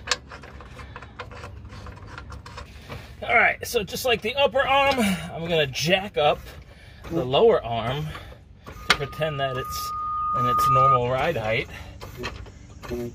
like the upper arm, I'm gonna jack up the lower arm to pretend that it's in its normal ride height.